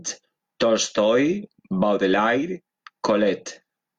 Tolstoi, Baudelaire, Colette...